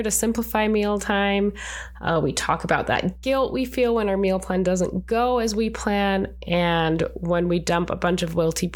to simplify meal Uh, we talk about that guilt we feel when our meal plan doesn't go as we plan and when we dump a bunch of wilty